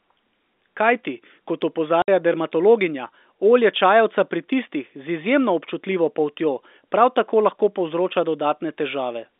Kajti, kot opozarja dermatologinja, olje čajevca pri tistih, z izjemno občutljivo poltjo, prav tako lahko povzroča dodatne težave.